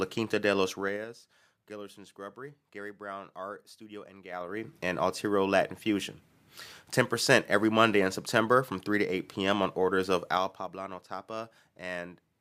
La Quinta de los Reyes, Gillerson's Grubbery, Gary Brown Art Studio and Gallery, and Altero Latin Fusion. 10% every Monday in September from 3 to 8 p.m. on orders of Al Poblano Tapa and